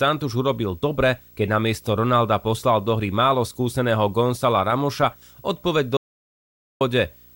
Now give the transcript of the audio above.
Santuš urobil dobre, keď namiesto Ronalda poslal do hry málo skúseného Gonzala Ramoša, odpoveď úvode.